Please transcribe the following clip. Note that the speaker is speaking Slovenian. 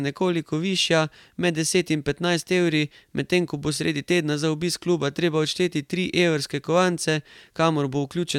nekoliko višja, med deset in petnajst evri, medtem ko bo sredi tedna za obisk kluba treba odšteti tri evrske kovance, kamor bo vključena